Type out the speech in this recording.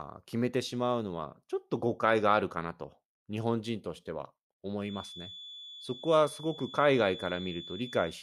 あ、決めてしまうのは、ちょっと誤解があるかなと、日本人としては思いますね。そこはすごく海外から見ると理解し